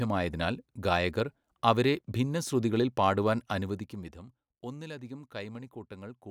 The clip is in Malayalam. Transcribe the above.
ലഭ്യമായതിനാൽ ഗായകർ, അവരെ ഭിന്നശ്രുതികളിൽ പാടുവാൻ അനുവദിക്കുംവിധം, ഒന്നിലധികം കൈമണിക്കൂട്ടങ്ങൾ